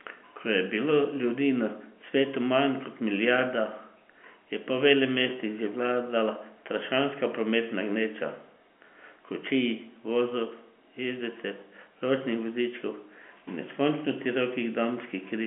Ko je bilo ljudi na svetu manj kot milijarda, je po velemestih že vladala strašanska prometna gneča kočij, vozov, jezdecev, ročnih vozičkov in neskončno širokih damskih